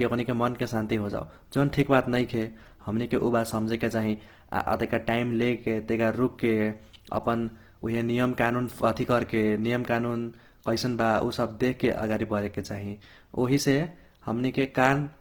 कि ओक्नीके मनके सान्ती होजाओ जौन ठीक बात नैखे हमनीके उ बात समझेके चाही । आ तैका टाइम लेके तैका रुक्के अपन उइहे नियम कानून अथि कर्के नियम कानून कैसन बा उसब देखके आगारी बढेके चाही । ओहिसे हमनीके